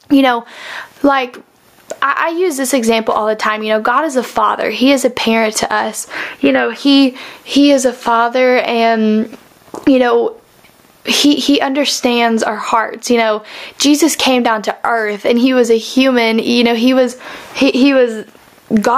You know, like I, I use this example all the time. You know, God is a father. He is a parent to us. You know, he he is a father and you know he he understands our hearts you know jesus came down to earth and he was a human you know he was he, he was god